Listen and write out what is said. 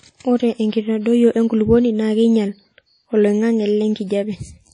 ore enkitodoyo enkulukuoni naa keinyal oloingangi le nkijape